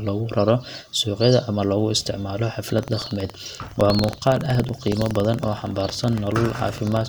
loogu raro suuqyada ama loogu isticmaalo xaflad dhaqameed. Waa muuqaal aad u qiimo badan oo xambaarsan nolol, caafimaad,